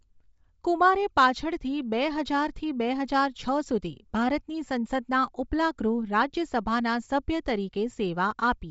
કુમારે પાછળથી બે હજારથી બે હજાર છ સુધી ભારતની સંસદના ઉપલા ગૃહ રાજ્યસભાના સભ્ય તરીકે સેવા આપી.